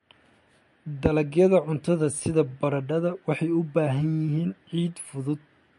Dalagyada cuntada sida baradhada waxay u baahan yihiin ciid fudud.